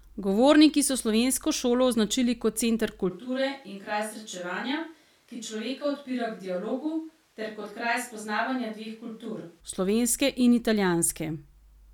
Govorniki so slovensko šolo označili kot center kulture in kraj srečevanja, ki človeka odpira k dialogu, ter kot kraj spoznavanja dveh kultur, slovenske in italijanske.